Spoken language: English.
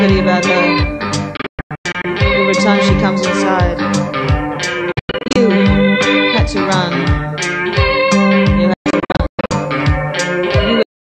pretty about her. Every time she comes inside, you had to run. You had to run. You wish that